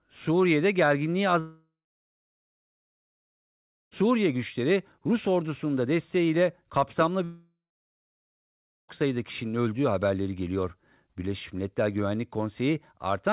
Suriye'de gerginliği Suriye güçleri Rus ordusunun da desteğiyle kapsamlı sayıda kişinin öldüğü haberleri geliyor. Birleşmiş Milletler Güvenlik Konseyi artan